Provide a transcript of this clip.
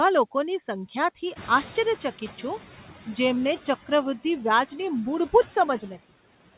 લોકોની સંખ્યાથી આશ્ચર્યચકિત છું, જેમને ચક્રવૃદ્ધિ વ્યાજની મૂળભૂત સમજ નથી.